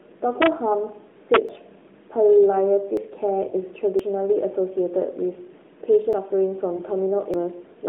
Doctor Hum said such palliative care is traditionally associated with patients suffering from terminal illness